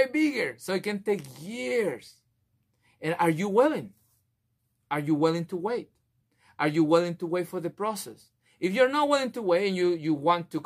bigger, so it can take years. And are you willing? Are you willing to wait? Are you willing to wait for the process? If you're not willing to wait and you, you want to